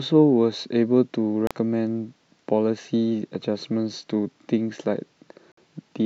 also was able to recommend policy adjustments to things like the